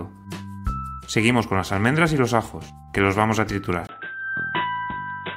Seguimos con las almendras y los ajos, que los vamos a triturar.